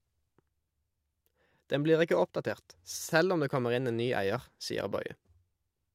Den blir ikke oppdatert, selv om det kommer inn en ny eier, sier Boye.